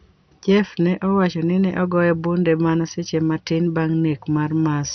Jeff ne owacho ni neogoye bunde mana seche matin bang' nek mar Mercy.